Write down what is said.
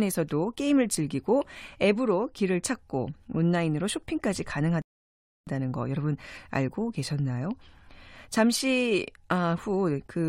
북한에서도 게임을 즐기고 앱으로 길을 찾고 온라인으로 쇼핑까지 가능하다는 거 여러분 알고 계셨나요? 잠시 아, 후그